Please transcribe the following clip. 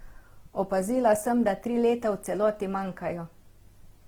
Opazila sem, da tri leta v celoti manjkajo.